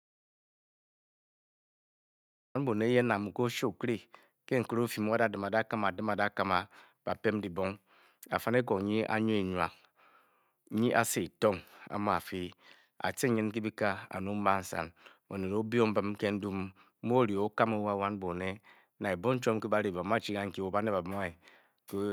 wan bone eyen nang mu ke oshe okiri a-ca a-dakan a ba-pem dyibong afanikong nyi anwa enne ne ashwan ashwan a-mu afia-cen nyin ke byika tete a. byi bansan mu o-ri o o-kan o we wan bone ba-chi byem kyikit kyibonge ke